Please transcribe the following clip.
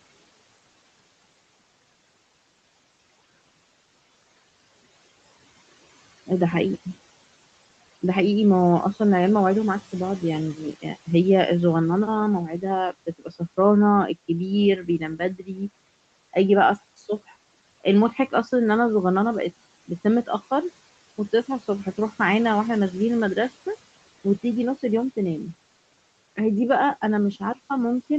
ده حقيقي ده حقيقي ما هو اصلا العيال مواعيدهم عكس بعض يعني آه، هي الصغننه مواعيدها بتبقى سهرانه الكبير بينام بدري اجي بقى اصحى الصبح المضحك اصلا ان انا صغننه بقت بتنام متاخر وتصحى الصبح تروح معانا واحنا نازلين المدرسه وتيجي نص اليوم تنام هي دي بقى انا مش عارفه ممكن